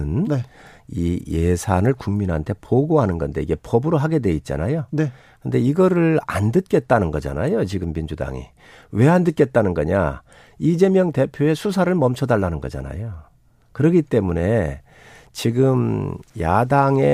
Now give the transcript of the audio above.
네. 이 예산을 국민한테 보고하는 건데 이게 법으로 하게 돼 있잖아요. 네. 근데 이거를 안 듣겠다는 거잖아요. 지금 민주당이. 왜 안 듣겠다는 거냐? 이재명 대표의 수사를 멈춰 달라는 거잖아요. 그렇기 때문에 지금 야당의